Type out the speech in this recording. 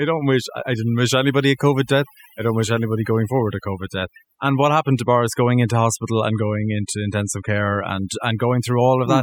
don't wish. I didn't wish anybody a COVID death. I don't wish anybody going forward a COVID death. And what happened to Boris going into hospital and going into intensive care and and going through all of that?